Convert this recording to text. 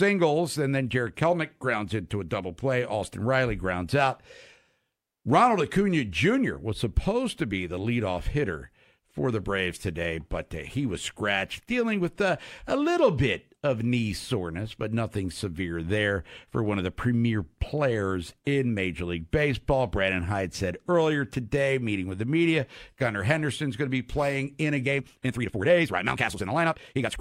singles, and then Jarred Kelenic grounds into a double play. Austin Riley grounds out. Ronald Acuna Jr. was supposed to be the leadoff hitter for the Braves today, but uh, he was scratched, dealing with uh, a little bit of knee soreness, but nothing severe there for one of the premier players in Major League Baseball. Brandon Hyde said earlier today, meeting with the media, Gunnar Henderson's going to be playing in a game in three to four days. Ryan Mountcastle's in the lineup. He got